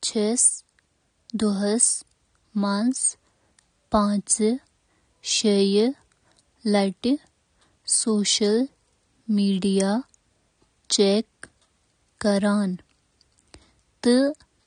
چھُس بہٕ سوشل میڈیاہَس پٮ۪ٹھ پرٛٮ۪تھ دۄہ